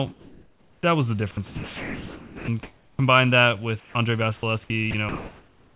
that was the difference in the series. And combine that with Andrei Vasilevskiy, you know,